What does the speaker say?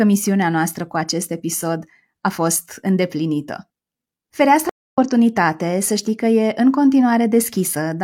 misiunea noastră cu acest episod a fost îndeplinită. Fereastra oportunitate, să știi că e în continuare deschisă